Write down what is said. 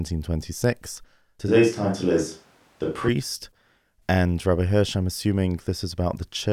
1726. Today's title is The Priest. And Rabbi Hirsch, I'm assuming this is about the